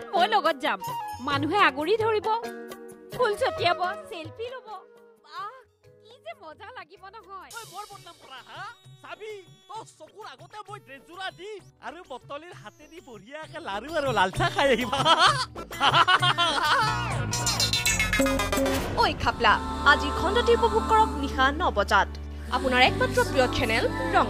মই লগত যাম মানুহে আগুৰি ধৰিব ফুল ছটিয়াব চেলফি ল'ব আহ কি যে মজা লাগিব নহয় মই বৰ বদনাম কৰা হা চাবি তই চকুৰ আগতে মই ড্ৰেছযোৰা দি আৰু বটলিৰ হাতেদি বঢ়িয়াকে লাৰু আৰু লাল চাহ খাই আহিবা ঐ খাপলা আজি খণ্ডটি উপভোগ কৰক নিশা ন বজাত আপোনাৰ একমাত্ৰ প্ৰিয় চেনেল